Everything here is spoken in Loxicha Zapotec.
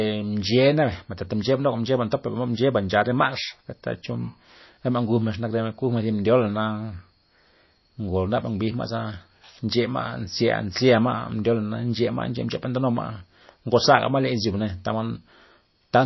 mxe'na nay tata mxe nuga mxe ntop nuga mxeba ncha re ma'x reta cho re ma' ngujmen, ze kugmen thi mby'ola na ngol ndma' mbij ma'za nchema' zya- nzya'ma mdyol na nchema ma' nche mxe po nde numa' ngoza ma len izyo bana tamod ta